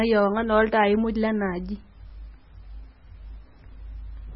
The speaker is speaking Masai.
ewangan oltaai muuj lenaaji